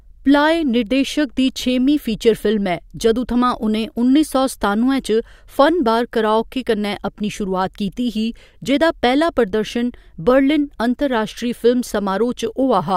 ply निर्देशक दी छेमीं फीचर फिल्म ऐ जदूं थमां उ'नें उन्नी सौ सतानुए च फन बार कराओके कन्नै अपनी शुरूआत कीती ही, जेह्‌दा पैह्‌‌ला प्रदर्शन बर्लिन अंतर्राश्ट्री फिल्म समारोह्‌‌ च होआ